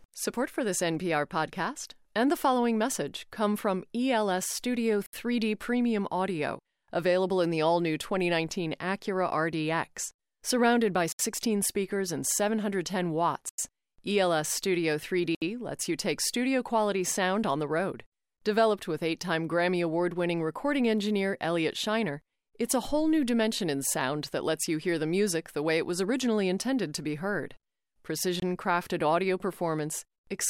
Support for this NPR podcast and the following message come from ELS Studio 3D Premium Audio, available in the all new 2019 Acura RDX. Surrounded by 16 speakers and 710 watts, ELS Studio 3D lets you take studio quality sound on the road. Developed with eight time Grammy Award winning recording engineer Elliot Scheiner, it's a whole new dimension in sound that lets you hear the music the way it was originally intended to be heard. Precision crafted audio performance